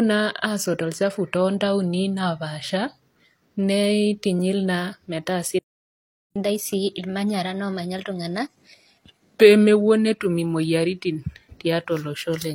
naa asotu olchafu too ntaoni naapaasha neitinyil naa metaa sidai sii ilmanyara omanya iltung'ana pee mewuo netum imoyiaritin tiatua olosho